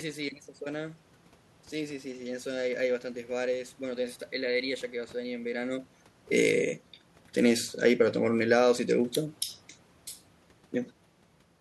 sí, sí, en esa zona. Sí, sí, sí, sí, en esa zona hay, hay bastantes bares. Bueno, tenés esta heladería ya que vas a venir en verano. Eh, tenés ahí para tomar un helado si te gusta. Bien.